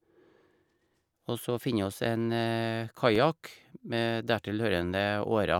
Og så finne oss en kajak med dertil hørende årer.